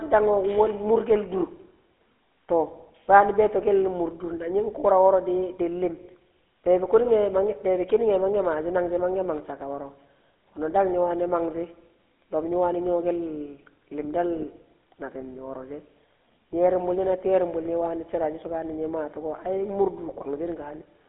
dang murkel dur. To wani beto kel murdur na nying kura woro di diim lim bebu kunun bebi kinung he manghe maa chakka woro fono dang nyi waani maa shi nyi wani nyolel limdl nakin wor she, nyerrumbu nye aa hiiyer umbil nye wa ni chira so ai murdur kwanjin kone